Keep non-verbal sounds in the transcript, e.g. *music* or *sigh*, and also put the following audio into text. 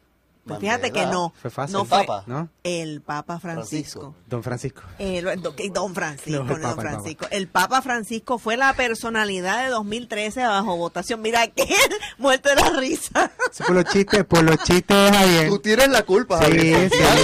Pues fíjate que no. No Papa, ¿no? El Papa Francisco. Don Francisco. El, don, Francisco, el, Papa, Francisco. fue la personalidad de 2013 bajo votación. Mira, *laughs* que muerto de la risa. por los chistes, por los chistes, Tú tienes la culpa, Sí,